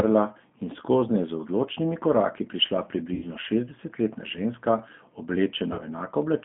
in skoznje je z odločnimi koraki prišla približno šestdesetletna ženska, oblečena v enaka